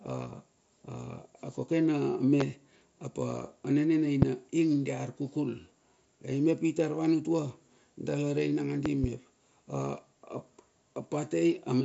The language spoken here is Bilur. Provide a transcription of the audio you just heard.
koke na me apa nane na ina ing dia arkukul a mep itar van utua. Dala rei nangadi mep a pate